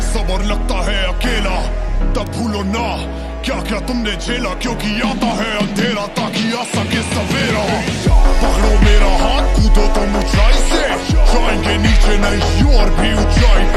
सब और लगता है अकेला तब भूलो ना क्या क्या तुमने झेला क्योंकि आता है अंधेरा ताकि आ सके सवेरा पकड़ो मेरा हाथ कूदो तो ऊंचाई से जाएंगे नीचे नहीं और भी ऊंचाई